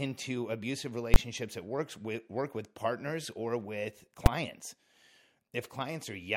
into abusive relationships at work, with work with partners or with clients if clients are yelling